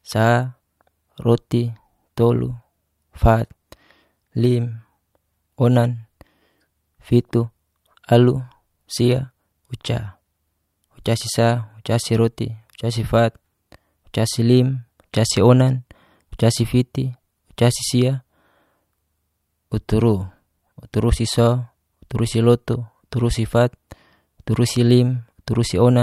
sa, roti, tolu, fat, lim, onan, fitu, alu, sia, uca, ucasi sa, ucasi lotu, ucasi fat, ucasi lim, ucasi onan, ucasi fiti. ucasi alu, ucasi sia, ucasi uta. uturu, uturusi so, uturusi rotu, uturusi fat, uturusi lim, uturusi onan,